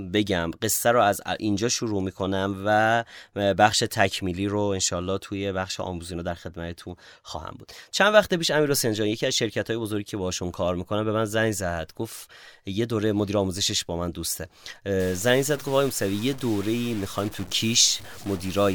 بگم قصه رو از اینجا شروع میکنم و بخش تکمیلی رو انشالله توی بخش آموزینا در خدمتتون خواهم بود چند وقت پیش امیر حسین یکی از شرکت های بزرگی که باشون کار میکنم به من زنگ زد گفت یه دوره مدیر آموزشش با من دوسته زنگ زد گفت آقای یه دوره میخوایم تو کیش مدیرای